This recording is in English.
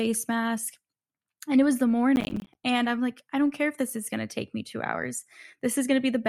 face mask. And it was the morning. And I'm like, I don't care if this is going to take me two hours. This is going to be the